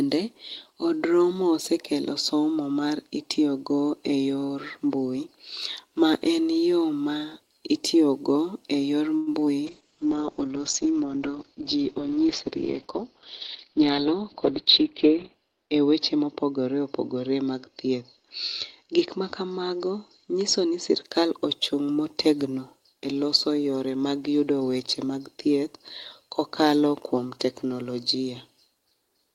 Bende od romo osekelo somo ma itiyogo eyor mbui ma en yo ma itiyogo eyor mbui ma olosi mondo ji onyis rieko nyalo kod chike eweche mopogore opogore mag thieth. Gik makamago nyiso ni sirkal ochung' motegno motegno eloso yoore mag yudo mag thieth kokalo kuom weche mag teknolojia.